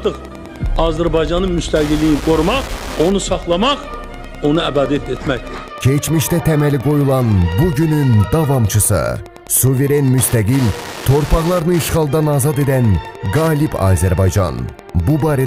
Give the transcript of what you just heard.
artıq Azərbaycanın müstəqilliyini qorumaq, onu saxlamaq, onu əbədi etməkdir. Keçmişdə təməli qoyulan bu günün davamçısı suveren müstəqil, torpaqlarını işğaldan azad edən qalib Azərbaycan. Bu